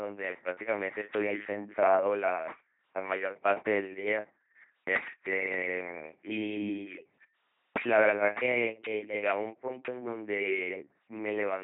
donde prácticamente estoy sentado la, la mayor parte del día. Este, y la verdad que, que llegaba un punto en donde me